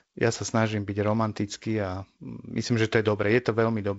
ja sa snažím byť romantický a myslím, že to je dobre. Je to veľmi dobre,